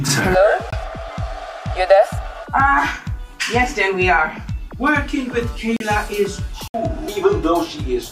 turned. Hello? You there? Ah, uh, yes, then we are. Working with Kaylah is cool, even though she is